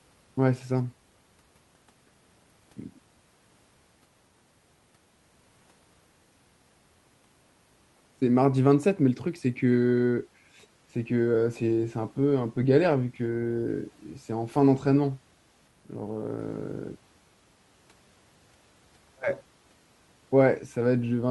ouais, c'est ça. C'est mardi vingt sept mais le truc, c'est que c'est que euh, c'est c'est un peu, un peu galère vu que c'est en fin d'entraînement. Genre, euh, ouais, ouais, ça va être de vingt